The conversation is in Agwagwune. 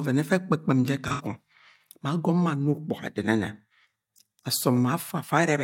oven efe ekpekpem je kakong ma agom mo ana ukpuga denene asom ma afu afa arebe